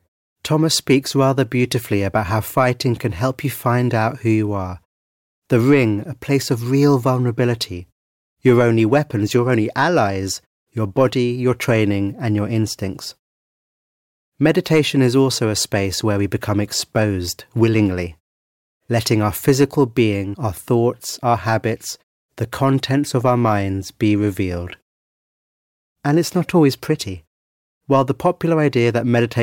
Thomas speaks rather beautifully about how fighting can help you find out who you are. The ring, a place of real vulnerability. Your only weapons, your only allies, your body, your training, and your instincts. Meditation is also a space where we become exposed willingly, letting our physical being, our thoughts, our habits, the contents of our minds be revealed. And it's not always pretty. While the popular idea that meditation